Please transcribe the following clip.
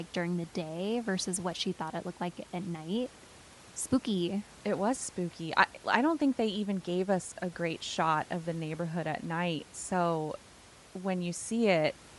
like during the day versus what she thought it looked like at night. Spooky. It was spooky. I, I don't think they even gave us a great shot of the neighborhood at night. So when you see it,